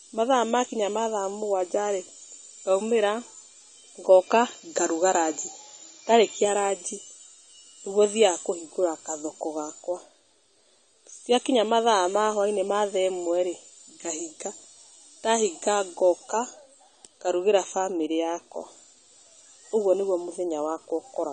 mathaa makinya ma thaa mũgwanja-rĩ ngaumĩra, ngoka ngaruga ranji. Ndarĩkia ranji nĩguo thiaga kũhigũra gathoko gakwa. Ciakinya mathaa ma hwa-inĩ ma thaa ĩmwe-rĩ ngahinga. Ndahinga ngoka ngarugĩra bamĩrĩ yakwa. Ũguo nĩguo mũthenya wakwa